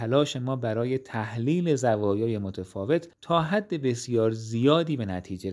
تلاش ما برای تحلیل زوایای متفاوت تا حد بسیار زیادی به نتیجه